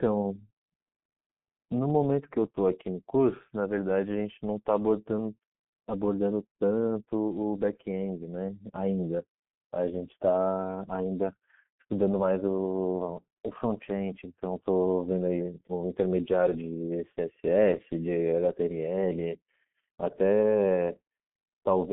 Então, no momento que eu estou aqui no curso, na verdade, a gente não está abordando abordando tanto o back-end, né? Ainda. A gente está ainda estudando mais o, o front-end, então estou vendo aí o intermediário de CSS, de HTML, até